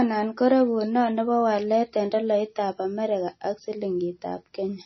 Konan karogunet ne po walet eng' tolaitap amerika ak silingiitap Kenya